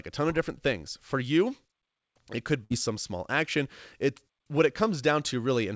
a ton of different things. For you, it could be some small action. It what it comes down to really in